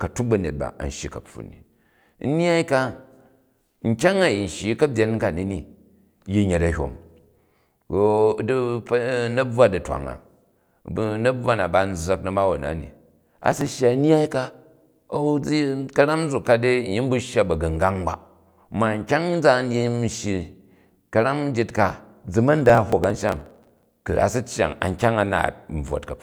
ba̱ka̱tuk ba̱nyet ba an shyi ka̱pfun ni. Nnyyai ka nkyang a yi syi n ka̱nyen kani ni yii yet a̱hywong bu na̱bvwa ditivang a, bu na̱bvwa na ba n zzak, na̱mawon na in. A si shya nnyyai ka a̱n ka̱rane nzuk ka dei n yin bu. Shya ba̱gu̱ngang. Ma nkyang zaan yi shyi ka̱ram njit ka zi ma da hok ansham ku̱ a si cyang an kyang a naat n bvwot